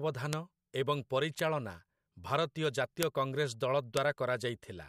ତତ୍ତ୍ଵାବଧାନ ଏବଂ ପରିଚାଳନା ଭାରତୀୟ ଜାତୀୟ କଂଗ୍ରେସ ଦଳ ଦ୍ଵାରା କରାଯାଇଥିଲା ।